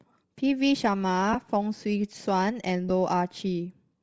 P V Sharma Fong Swee Suan and Loh Ah Chee